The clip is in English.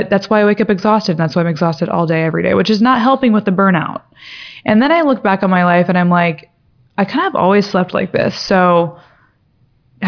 that's why I wake up exhausted. And that's why I'm exhausted all day, every day, which is not helping with the burnout. And then I look back on my life and I'm like, I kind of always slept like this. So